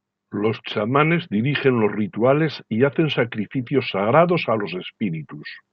Los chamanes dirigen los rituales y hacen sacrificios sagrados a los espíritus.